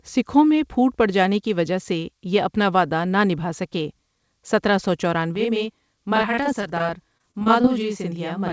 سکھوں میں پھوٹ پڑجانے کی وجہ سے یہ اپنا وعدہ نہ نبھاسکے سترہ سو چورانوے میں مرہٹہ سردار مادھوجی سندھیا مرگیا ۔